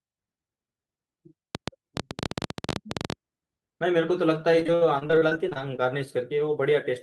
नहीं मेरे को तो लगता है जो अंदर डालती है ना हम गार्निश करके वो बढ़िया टेस्ट